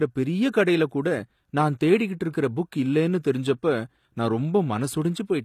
பெரிய கடையில கூட நான் தேடிகிட்டு இருந்த புக் இல்லேன்னு தெரிஞ்சப்ப நான் ரொம்ப மனசொடிஞ்சி